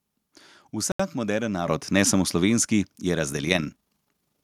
Vsak moderen narod, ne samo slovenski, je razdeljen.